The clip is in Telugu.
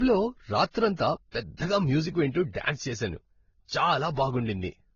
రాత్రంతా పెద్దగా మ్యూజిక్ వింటూ డ్యాన్స్ చేశాను. చాలా బాగుండింది.